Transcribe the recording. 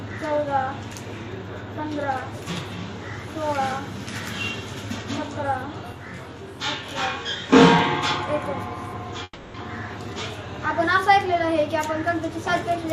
चौदह पंद्रह सोलह आपण असं ऐकलेलं आहे की आपण गणपती सात पेक्षा